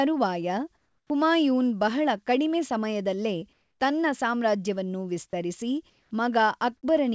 ತರುವಾಯ, ಹುಮಾಯೂನ್ ಬಹಳ ಕಡಿಮೆ ಸಮಯದಲ್ಲೇ ತನ್ನ ಸಾಮ್ರಾಜ್ಯವನ್ನು ವಿಸ್ತರಿಸಿ, ಮಗ ಅಕ್ಬರನಿಗೆ